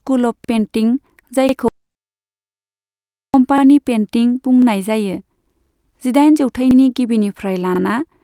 school of painting, जायखौ 'company painting' बुंनाय जायो, जिदाइन जौथायनि गिबिनिफ्राय लाना